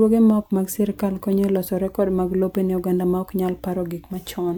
Riwruoge ma ok mag sirkal konyo e loso rekod mag lope ne oganda ma ok nyal paro gik machon..